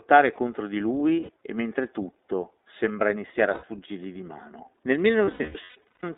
contro di lui e mentre tutto sembra iniziare a sfuggirgli di mano. Nel 1976